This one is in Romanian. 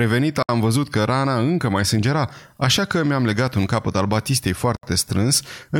revenit, am văzut că rana încă mai sângera, așa că mi-am legat un capăt al batistei foarte strâns în